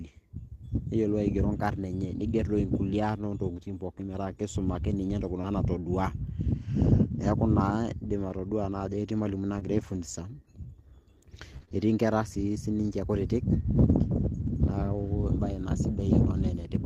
neyiolou aigero inkarn enye, niger toi nkulie aarn ontokiting' pookin metaa kisum ake ninye naa entoki natodua. Neeku naa idim atodua na ajo etii nagira aifunsa, netii nkera si sininche kutitik, neeku ebae naa sidai ena naa enetipat